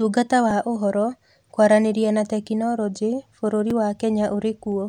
Ũtungata wa Ũhoro, Kwaranĩria na Teknoroji, bũrũri wa Kenya ũrĩ kuo.